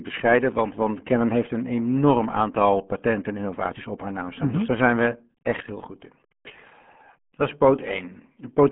bescheiden, want, want Canon heeft een enorm aantal patenten en innovaties op haar naam staan. Mhm. Dus daar zijn we echt heel goed in. Dat is poot 1. Poot